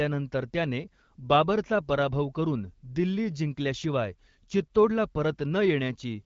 आल्यानंतर त्याने, बाबरचा पराभव करून दिल्ली जिंकल्याशिवाय चित्तोडला परत न येण्याची